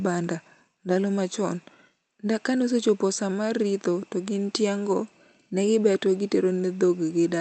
banda, ndalo machon, ka ne osechopo sa mar ritho, to gin tiang' go, negibeto gitero ne dhoggi